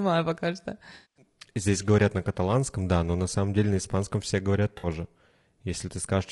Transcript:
понимаю пока что. Здесь говорят на каталанском, да, но на самом деле на испанском все говорят тоже. Если ты скажешь